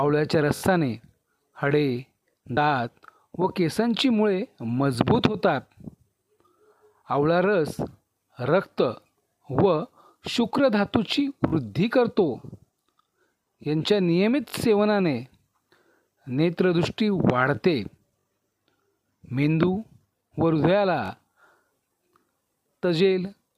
आवळ्याच्या रसाने हडे, दात व केसांची मुळे मजबूत होतात आवळा रस रक्त व शुक्रधातूची वृद्धी करतो यांच्या नियमित सेवनाने नेत्रदृष्टी वाढते मेंदू व हृदयाला तजेल